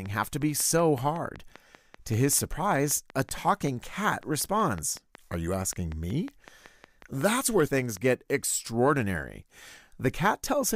have to be so hard? To his surprise, a talking cat responds Are you asking me? That's where things get extraordinary. The cat tells